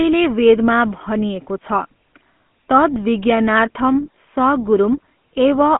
वेदमा भनिएको छ, तद् विज्ञानार्थं स गुरुम् एव